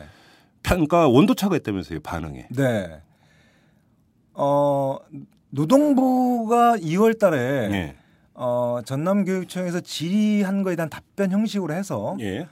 평가 온도 차가 있다면서요 반응에. 네. 어 노동부가 2월달에 네. 예. 어, 전남교육청에서 질의한 거에 대한 답변 형식으로 해서 예.